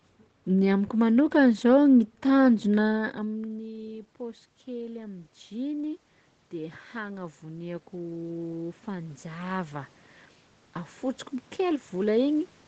Gny amiko manokany zao gny tanjona amin'ny paosy kely amy jeans i de hagnavoniako fanjava, afotsiko kely vola igny